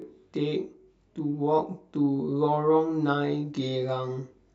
IT Take to Walk to Lorong nine Geylang